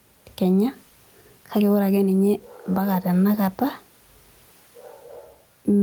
kake ore ninye tenakata